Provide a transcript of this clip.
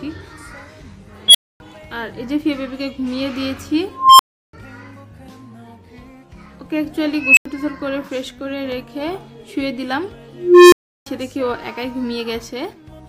আর এই যে ফিয়া বেবিকে ঘুমিয়ে দিয়েছি ওকে অ্যাকচুয়ালি টোসল করে ফ্রেশ করে রেখে শুয়ে দিলাম এসে দেখি ও একাই ঘুমিয়ে গেছে